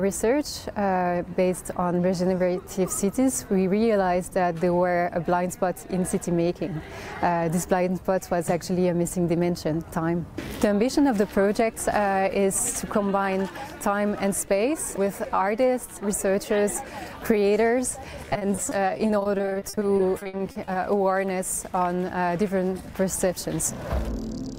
research, uh, based on regenerative cities, we realized that there were a blind spot in city making. this blind spot was actually a missing dimension, time. The ambition of the project is to combine time and space with artists, researchers, creators and uh, in order to bring uh, awareness on uh, different perceptions.